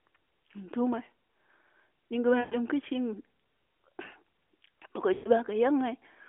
min tumai, ɗingimai ɗum kishi mi. Boko jobe aka yakghai,